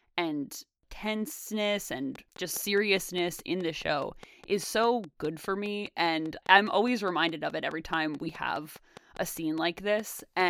and tenseness and just seriousness in the show is so good for me. And I'm always reminded of it every time we have a scene like this.